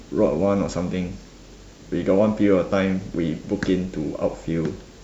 rot one or something we got one period of time we book into outfield